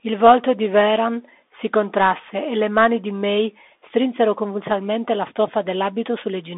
Il volto di Vehrehan si contrasse e le mani di May strinsero convulsamente la stoffa dell'abito sulle